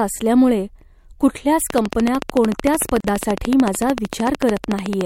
असल्यामुळे कुठल्याच कंपन्या कोणत्याच पदासाठी माझा विचार करत नाहीयेत.